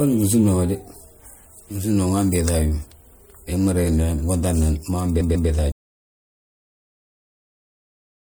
Nsùmna ma dé, noisi nsùmna wima wi mbiiŧa awi ma, biñaŋ ma reeŋndi nan, ngonta nan, wi ma mbiiŧa haj.